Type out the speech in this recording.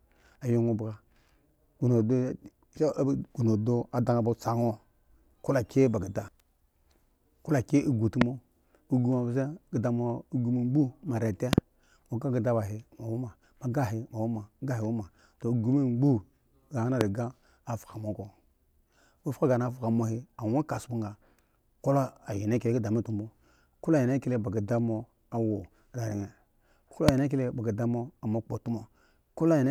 ayi bi ga asa anyen ga yi yan ghon da andan bi sa nwo klo kye ba keda ghom do andan ba sa nwo klo kye ba keda wo kye ugu te bmo keda mo mbze mo rite keda mbze mo gya he mo wom ugu mbze kahama a fluka mo ko aka kahama eflaf mi ko bor klo anyenkyie ba keda wo reren klo an yenkyile b keda mo kpo a tomo klo